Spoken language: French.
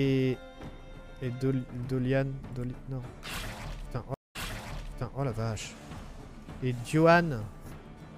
et, et Dolian, non. Putain, oh la vache. Et Johan.